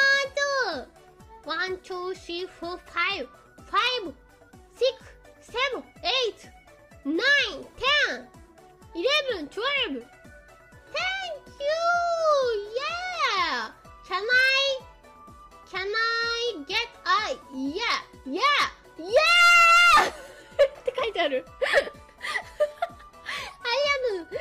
you, Super Chat! 1, 2, 3, 4, 5, 5, 6, 7, 8, 9, 10, 11, 12. Thank you! Yeah! Can I, can I get a, yeah, yeah, yeah! って書いてある。I am,